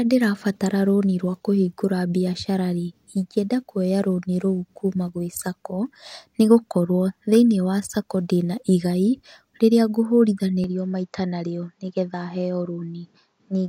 ndīrabatara rūnī rwa kūhingūra mbiacara rīī, ingienda kuoya rūnī rūu kuuma gwī Sacco nī gūkorwo thīinī wa Sacco ndīna igai rīrīa ngūhūrithanīrio maita narīo nīgetha heo rūnī,